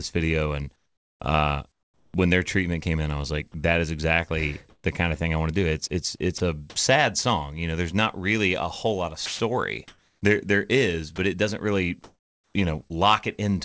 this video, and uh, when their treatment came in, I was like, that is exactly the kind of thing I want to do. It's it's it's a sad song, you know. There's not really a whole lot of story. There there is, but it doesn't really you know lock it into